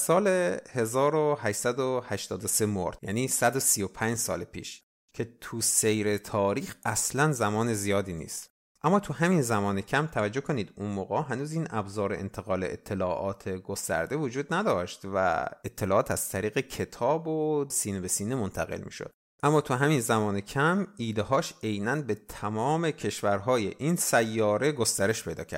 سال 1883 مرد یعنی 135 سال پیش که تو سیر تاریخ اصلا زمان زیادی نیست اما تو همین زمان کم توجه کنید اون موقع هنوز این ابزار انتقال اطلاعات گسترده وجود نداشت و اطلاعات از طریق کتاب و سینه به سینه منتقل شد اما تو همین زمان کم ایدههاش عینا به تمام کشورهای این سیاره گسترش پیدا